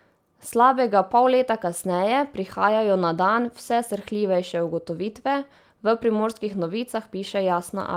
Slabega pol leta kasneje prihajajo na dan vse srhljivejše ugotovitve, v Primorskih novicah piše Jasna